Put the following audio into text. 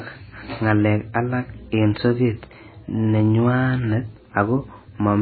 ngalek alak eng soket nenywanet ako